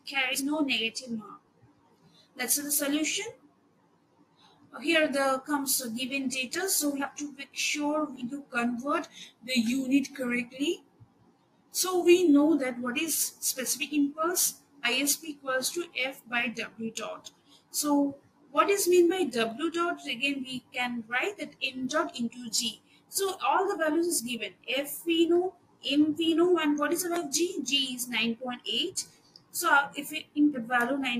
carries no negative mark. That's the solution here the comes given data so we have to make sure we do convert the unit correctly so we know that what is specific impulse ISP equals to F by W dot so what is mean by W dot again we can write that M dot into G so all the values is given F we know M we know and what is about value of G? G is 9.8 so if we in the value